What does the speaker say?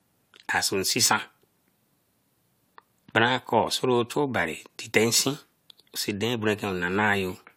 asinsisan baranko soro chu obari teten nsin, deren anu